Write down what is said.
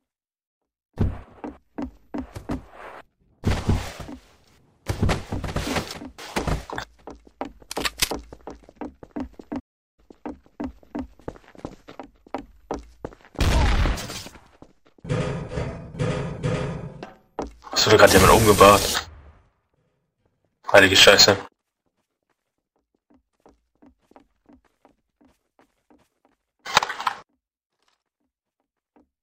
Es wurde gerade jemand umgebracht. Heilige Scheiße.